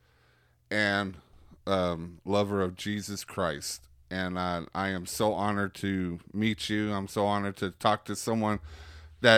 and um, lover of Jesus Christ. And I, I am so honored to meet you. I'm so honored to talk to someone that,